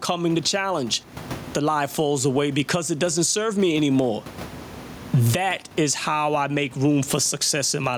the challenge. The lie falls away because it doesn't serve me anymore. That is how I make room for success in my